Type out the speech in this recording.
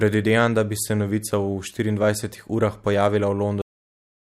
Predvidevam, da bi se novica v štiriindvajsetih urah pojavila v londonskih časopisih.